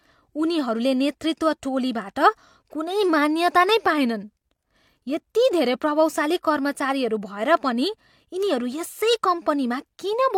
उनीहरूले नेतृत्व टोलीबाट कुनै मान्यता नै पाएनन्। यति धेरै प्रतिभाशाली कर्मचारीहरू भएर पनि यिनीहरू यसै कम्पनीमा किन